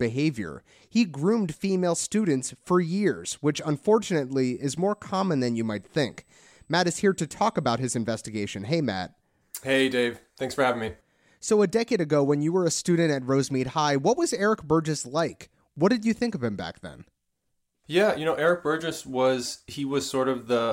behavior. He groomed female students for years, which unfortunately is more common than you might think. Matt is here to talk about his investigation. Hey, Matt. Hey, Dave. Thanks for having me. So, a decade ago, when you were a student at Rosemead High, what was Eric Burgess like? What did you think of him back then? Yeah, you know, Eric Burgess was he was sort of the